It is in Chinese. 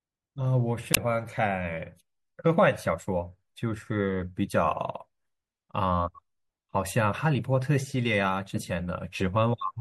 啊，我是欢看科幻小说，就是比较啊、好像《哈利波特》系列啊，之前的《指环王》